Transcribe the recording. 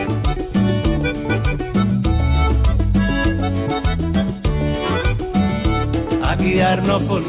Guiarnópolis,